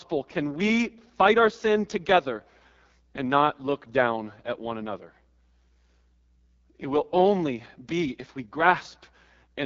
can we fight our sin together and not look down at one another. It will only be if we grasp